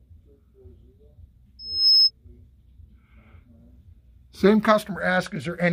Same customer asked, is there any